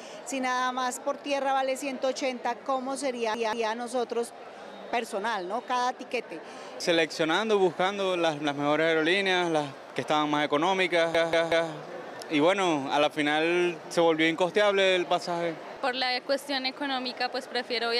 si nada más por tierra vale 180, ¿cómo sería nosotros? personal, ¿no? Cada tiquete. Seleccionando, buscando las, mejores aerolíneas, las que estaban más económicas. Y bueno, a la final se volvió incosteable el pasaje por la cuestión económica, pues prefiero